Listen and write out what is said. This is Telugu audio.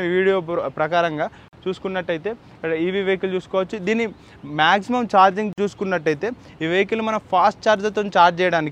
వీడియో ప్రకారంగా చూసుకున్నట్టయితే ఇక్కడ ఈవీ e వెహికల్ చూసుకోవచ్చు దీని మ్యాక్సిమం ఛార్జింగ్ చూసుకున్నట్టయితే ఈ వెహికల్ మనం ఫాస్ట్ ఛార్జర్తో ఛార్జ్ చేయడానికి